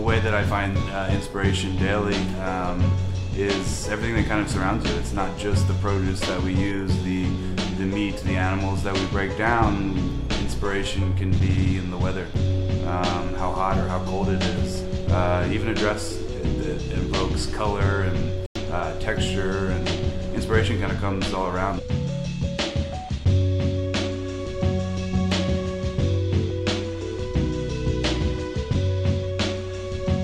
way that I find uh, inspiration daily um, everything that kind of surrounds it. It's not just the produce that we use, the the meat, the animals that we break down. Inspiration can be in the weather, um, how hot or how cold it is. Uh, even a dress that invokes color and uh, texture, and inspiration kind of comes all around.